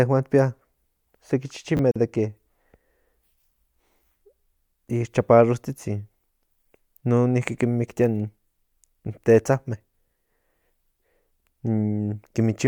inntehuan tikpia seki chichinme que ixchaparrotzitzin in non niki kin miktia in tetzame in kimichinme